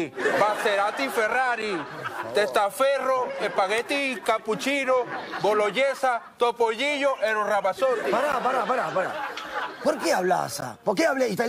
Maserati, Ferrari, testaferro, espagueti, Capuchino, BOLOGNESA, topollillo, erorabazotti. Pará, pará, pará, pará. ¿Por qué hablas? ¿Por qué hablé